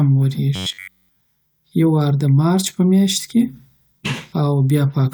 وریږي. یو وار د مارچ په میاشت کې او بیا په